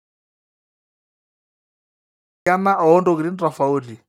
esiana oontokitin tofauti